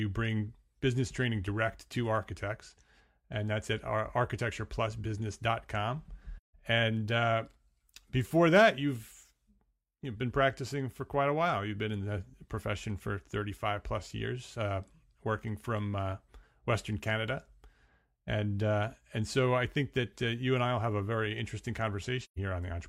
bring business training direct to architects. And that's at our architectureplusbusiness.com. And uh, before that, you've you've been practicing for quite a while. You've been in the profession for 35 plus years, uh, working from uh, Western Canada and uh, and so I think that uh, you and I will have a very interesting conversation here on the Entrepreneur